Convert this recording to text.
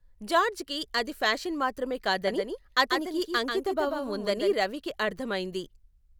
జార్జ్కి అది ఫ్యాషన్ మాత్రమే కాదని, అతనికి అంకితభావం ఉందని రవికి అర్థమైంది.